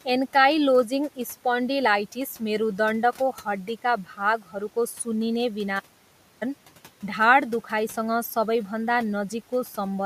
ankylosing spondylitis मेरुदण्डको हड्डीका भागहरूको सुन्निने विनाशका कारण ढाड दुखाइसँग सबैभन्दा नजिकको सम्बन्ध